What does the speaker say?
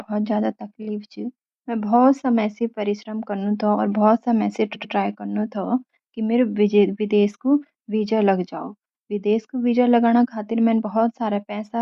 बहुत ज्यादा तकलीफ छ। मैं बहुत समय सी परिश्रम कनु थो और ट्राई कनू थो की मेरू विदेश को वीजा लगी जाऊ । विदेश का वीजा लगान का खातिर मैं न बहुत पैसा